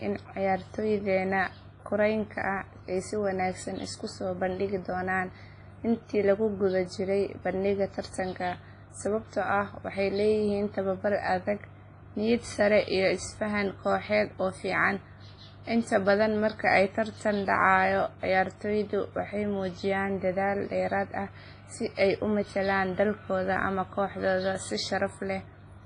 in ciyaartoydeenna kuraynka ay si wanaagsan isku soo bandhigi doonaan intii lagu guda jiray bandhigga tartanka sababtoo ah waxay leeyihiin tababar adag, niyad sare, iyo isfahan kooxeed oo fiican. Inta badan marka ay tartan dhacayo ciyaartoydu waxay muujiyaan dadaal dheeraad ah si ay u metelaan dalkooda ama kooxdooda si sharaf leh.